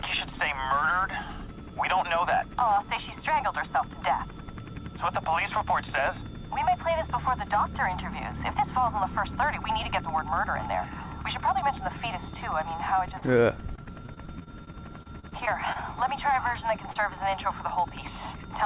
you should say murdered. We don't know that. Oh, I'll say she strangled herself to death. It's what the police report says. We may play this before the doctor interviews. If this falls in the first 30, we need to get the word murder in there. We should probably mention the fetus, too. I mean, how it just... Yeah. Here, let me try a version that can serve as an intro for the whole piece. Tell